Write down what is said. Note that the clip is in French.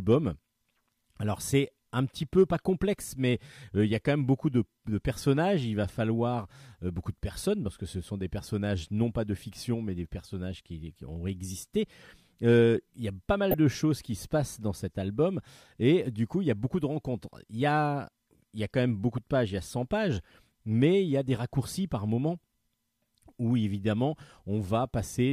album. Alors c'est un petit peu pas complexe, mais euh, il y a quand même beaucoup de, personnages. Il va falloir euh, beaucoup de personnes parce que ce sont des personnages non pas de fiction, mais des personnages qui, ont existé. Euh, il y a pas mal de choses qui se passent dans cet album et du coup il y a beaucoup de rencontres. Il y a, y a quand même beaucoup de pages, il y a 100 pages, mais il y a des raccourcis par moment où évidemment on va passer